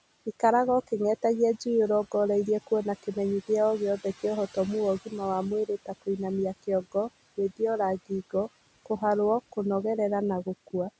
Ikaraga ũkĩng'etagia njui ũrongoreirie kũona kĩmenyithia o gĩothe kĩa ũhotomu wa ũgima wa mwĩrĩ maũndũ ta kũinamia kĩongo, gwĩthiora ngingo, kũharwo, kũnogerera na gũkua.